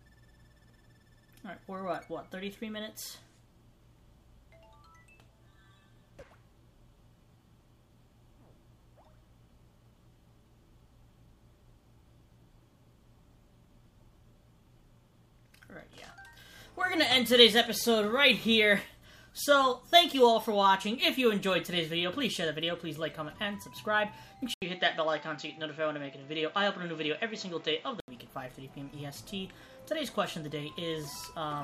Alright, we're what? What, 33 minutes? Alright, yeah. We're gonna end today's episode right here. So, thank you all for watching. If you enjoyed today's video, please share the video. Please like, comment, and subscribe. Make sure you hit that bell icon so you get notified when I make a new video. I upload a new video every single day of the week at 5.30 p.m. EST. Today's question of the day is, um...